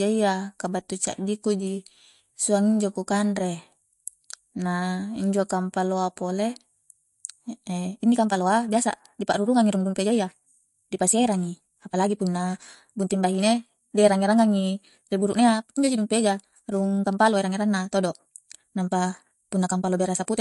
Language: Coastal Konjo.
ejayya ka battu caddi ku ji suang injo ku kanre na injo kampaloa pole inni kampaloa biasa dipa'rurungang i rung dumpi ejayya dipasi erangi apalagi punna bunting bahine di erang-eranngang i ri buruknea injo ji dumpi eja rung kampalo erang-erang na todo nampa punna kampalo berasa pute